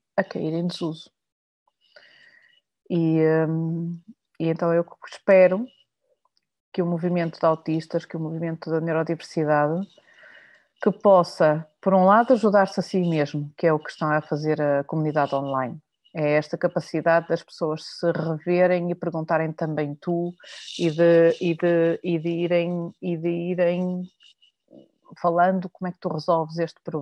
a cair em desuso. E, um, e então eu espero que o movimento de autistas, que o movimento da neurodiversidade, que possa, por um lado, ajudar-se a si mesmo, que é o que estão a fazer a comunidade online. É esta capacidade das pessoas se reverem e perguntarem também tu e de, e de, e de, irem, e de irem falando como é que tu resolves este